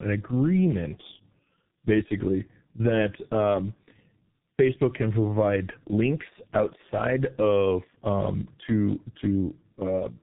an agreement, basically, that um, Facebook can provide links outside of um, to to uh,